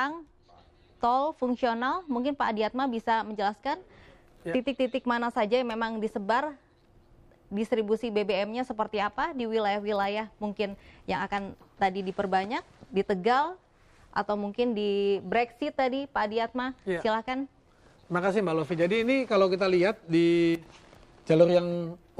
tol fungsional. Mungkin Pak Adiatma bisa menjelaskan ya. titik-titik ya. mana saja yang memang disebar distribusi BBM-nya seperti apa di wilayah-wilayah mungkin yang akan tadi diperbanyak di Tegal atau mungkin di Brexit tadi Pak Adiatma. Ya. Silakan. Terima kasih Mbak Lovi. Jadi ini kalau kita lihat di jalur yang